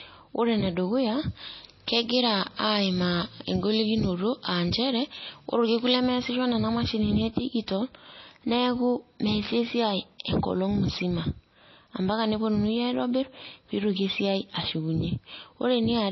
Ore ene dukuya kegira aimaa engolikinoto aa nchere ore orkekun lemesisho nena mashinini e digital neku mesi asiai enkolong musima, ampaka neponuni aitobir pitoki esiai ashukunyie . Ore eniaare